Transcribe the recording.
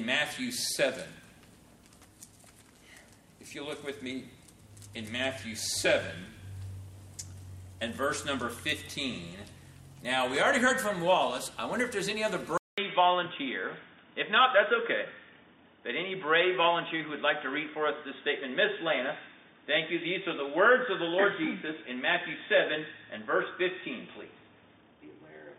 Matthew 7. If you look with me in Matthew 7 and verse number 15. Now, we already heard from Wallace. I wonder if there's any other brave volunteer. If not, that's okay. But any brave volunteer who would like to read for us this statement, Miss Lana, Thank you. These are the words of the Lord Jesus in Matthew 7 and verse 15, please. Beware of